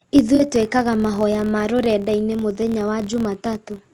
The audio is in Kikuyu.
Ithuĩ twĩkaga mahoya ma rũrenda-inĩ mũthenya wa jumatatũ